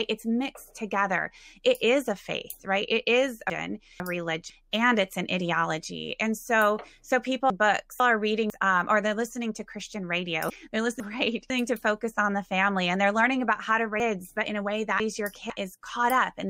It's mixed together. It is a faith, right? It is a religion and it's an ideology. And so, so people are reading books um, or they're listening to Christian radio, right? They're listening to Focus on the Family and they're learning about how to raise your kids, but in a way that is caught up in